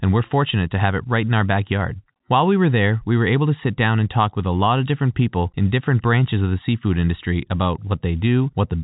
and we're fortunate to have it right in our backyard. While we were there, we were able to sit down and talk with a lot of different people in different branches of the seafood industry about what they do, what the